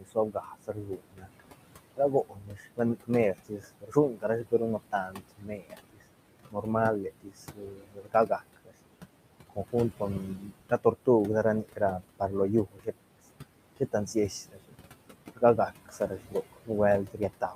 suabga rsuñ nac ra goon ish ra nic mertis rsuñ carashi peru no tant mertis normaletis rga gac rashi conjunt con ra tortuj ra nic ra par lo llú shet sheta sies rashi rga gac sa ra shi roc nubuelt riet tau ra